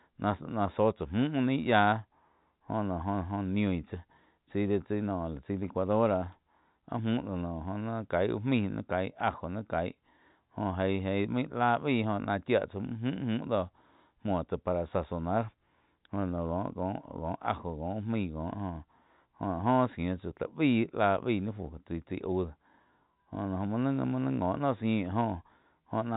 Náh-nah zóh tsá muh nih yiá joh noh jo-jo niu tsá chai do noh chái licuadora áh muh do noh joh nai caí uh main ni caí ajo ni cái joh eíh maí láh baíh joh náh chía tsáh mju muh doh muo tspa para sasonar joh no cóh-cóh ajo cóh úh maí cóh joh-joh ziíh tsá ti baíh láh baíh ní fú chái-chái aú do joh mui ni ngo ziíh joh náh